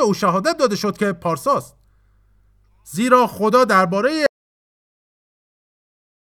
او شهادت داده شد که پارساست زیرا خدا درباره